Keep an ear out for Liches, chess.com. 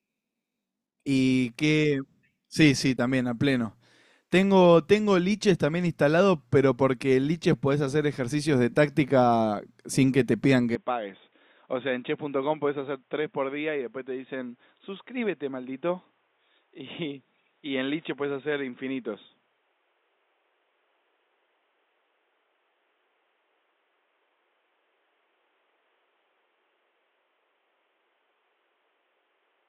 Y qué... Sí, sí, también, a pleno. Tengo, tengo liches también instalado, pero porque en liches podés hacer ejercicios de táctica sin que te pidan que pagues. O sea, en chess.com podés hacer tres por día y después te dicen, suscríbete, maldito. Y, y en liches podés hacer infinitos.